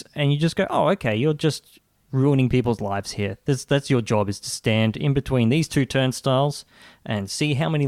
and you just go, oh, okay, you're just ruining people's lives here. That's that's your job is to stand in between these two turnstiles and see how many